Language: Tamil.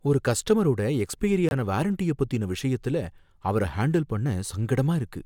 ஒரு கஸ்டமரோட எக்ஸ்பயரியான வாரண்ட்டய பத்தின விஷயத்துல அவர ஹாண்டில் பண்ண சங்கடமா இருக்கு.